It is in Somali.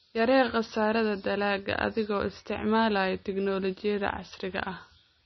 Yaree khasaaraha dalagga adiga oo isticmaalaya tignoolajiyada casriga ah.